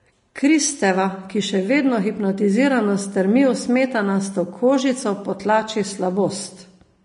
Kristeva, ki še vedno hipnotizirano strmi v smetanasto kožico, potlači slabost.